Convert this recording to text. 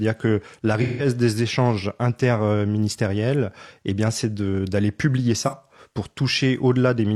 que la richesse des échanges interministériels, eh bien, c'est d'aller publier ça pour toucher au-delà des